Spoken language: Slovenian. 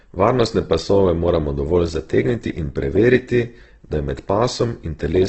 Varnostne pasove moramo dovolj zategniti in preveriti, da je med pasom in